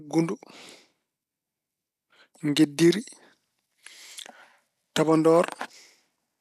gundo, ngeddiri, tabandor,